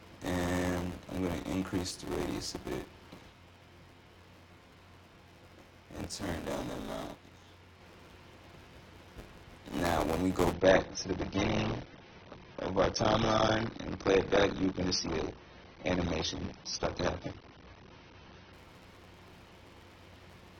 and I'm going to increase the radius a bit and turn down the amount. Now when we go back to the beginning of our timeline and play it back, you're going to see a animation start to happen.